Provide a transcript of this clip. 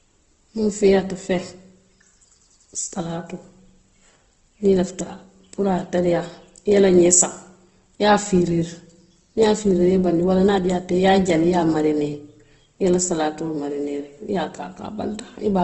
miŋ feeyaata fer salaatoo. niŋ i lafita puru a ye tarayaa, i ye la ñee saŋ, i ye a fiiriiri niŋ i ye a fiiriiri i ye i bandii walla niŋ a diyaata i ye, i ye a jani i ye a maarinee, i ye la salaatoo marinee i ye a ke a kaŋ, a banta i be